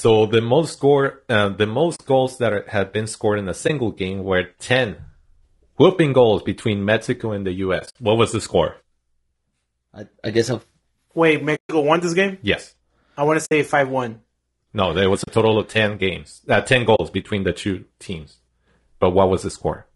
So the most score, uh, the most goals that are, had been scored in a single game were ten whooping goals between Mexico and the U.S. What was the score? I, I guess. I'll... Wait, Mexico won this game. Yes. I want to say five one. No, there was total of ten games, uh, ten goals between the two teams. But what was the score?